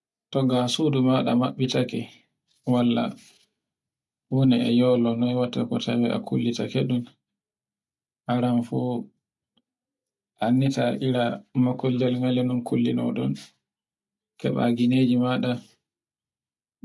.ton na sudu maɗa mabbitake, walla funa e yolo noy watto a tawe a kullita kedun aran fju anndita iran makulliyel min kullino ɗun. Keba hine ji maɗa